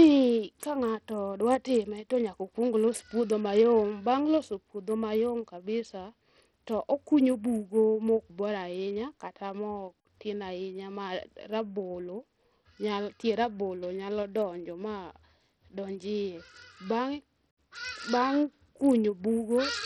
ka ng'ato dwa time tonyako los puodho mayom. Bang' oso puodho mayom kabisa to okunyo bugo mok bor ahinya kata mok tin ahinya ma rabolo nyal tie rabolo nyalo donje ma donj iye . Bang' bang' kunyo bugo